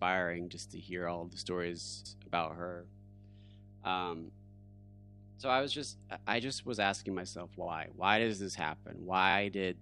inspiring just to hear all the stories about her. Um, so I was just I just was asking myself why? Why does this happen? Why did